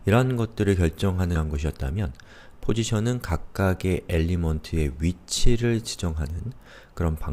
이런 것들을 결정하는 중요한 것이었다면 포지션은 각각의 엘리먼트의 위치를 지정하는 그런